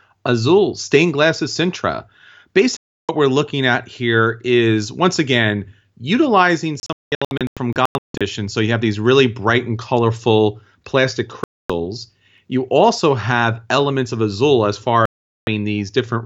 Azul Stained Glass of Sintra. Basically, what we're looking at here is once again utilizing some of the elements from Golem Edition. So you have these really bright and colorful plastic crystals. You also have elements of Azul as far having these different